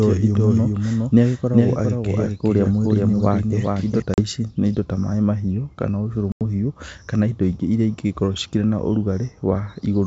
indo hiũ mũno, nĩ agĩkoragwo agĩkĩhĩa kũrĩa mwĩrĩ-inĩ wake. Indo ta ici nĩ indo ta nĩ maaĩ mahiũ, kana ũcũrũ mũhiũ, kana indo ingĩ iria ingĩgĩkorwo cikĩrĩ na ũrugarĩ wa igũrũ